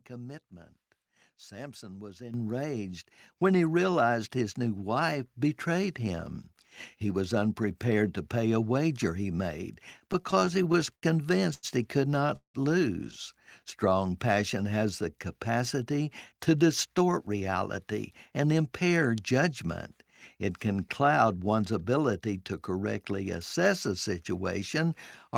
commitment. Samson was enraged when he realized his new wife betrayed him. He was unprepared to pay a wager he made because he was convinced he could not lose. Strong passion has the capacity to distort reality and impair judgment. It can cloud one's ability to correctly assess a situation